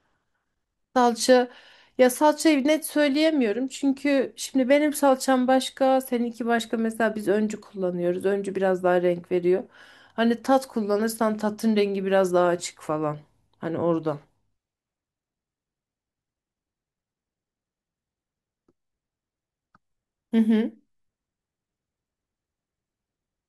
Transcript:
Salça ya salçayı net söyleyemiyorum. Çünkü şimdi benim salçam başka, seninki başka. Mesela biz öncü kullanıyoruz. Öncü biraz daha renk veriyor. Hani tat kullanırsan tatın rengi biraz daha açık falan. Hani oradan.